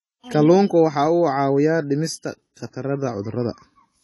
Kalluunku waxa uu caawiyaa dhimista khatarta cudurrada.